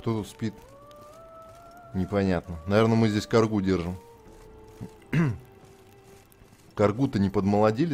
Кто тут спит? Непонятно. Наверное, мы здесь каргу держим. Каргу-то не подмолодили